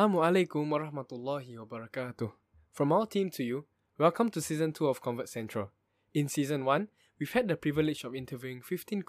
alaikum warahmatullahi wabarakatuh. From our team to you, welcome to season 2 of Convert Central. In season 1, we've had the privilege of interviewing 15